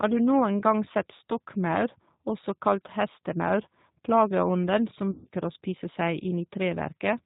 Har du noen gang sett stokkmaur, også kalt hestemaur, plageånden som liker å spise seg inn i treverket?